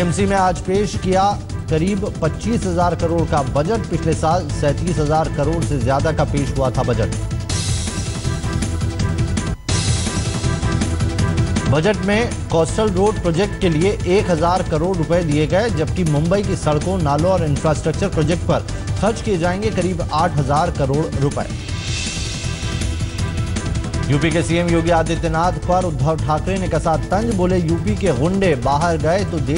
BMC में आज पेश किया करीब 25,000 करोड़ का बजट पिछले साल सैंतीस करोड़ से ज्यादा का पेश हुआ था बजट बजट में कोस्टल रोड प्रोजेक्ट के लिए 1000 करोड़ रुपए दिए गए जबकि मुंबई की सड़कों नालों और इंफ्रास्ट्रक्चर प्रोजेक्ट पर खर्च किए जाएंगे करीब 8000 करोड़ रुपए यूपी के सीएम योगी आदित्यनाथ पर उद्धव ठाकरे ने कसा तंज बोले यूपी के गुंडे बाहर गए तो